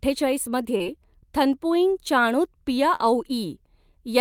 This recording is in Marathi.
अठ्ठेचाळीस मध्ये थन्पुईंग चाणूत पियाऔई